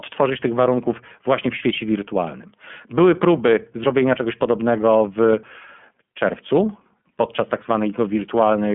odtworzyć tych warunków właśnie w świecie wirtualnym. Były próby zrobienia czegoś podobnego w czerwcu podczas tak zwanych wirtualnych,